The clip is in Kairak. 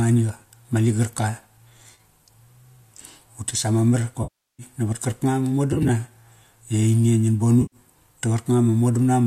maniqa, ma ligarka. Utes ama mar navat karkanga ma modamna di ainge ngin bon ta qarkanga ma modamna ma